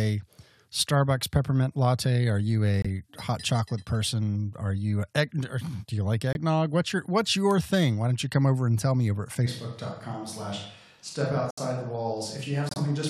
a Starbucks peppermint latte? Are you a hot chocolate person? Are you egg, er, do you like eggnog? What's your what's your thing? Why don't you come over and tell me over at facebook.com slash step outside the walls. If you have something just